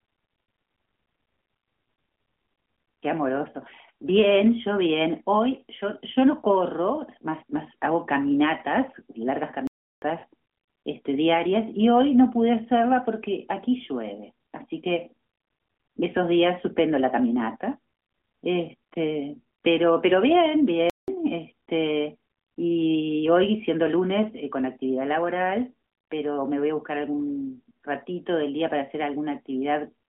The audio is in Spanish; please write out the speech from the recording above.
Qué amoroso. Bien, yo bien. Hoy yo, yo no corro, más, más hago caminatas, largas caminatas, este, diarias, y hoy no pude hacerla porque aquí llueve. Así que esos días suspendo la caminata. Este, pero, pero bien, bien, este, y hoy siendo lunes eh, con actividad laboral, pero me voy a buscar algún ratito del día para hacer alguna actividad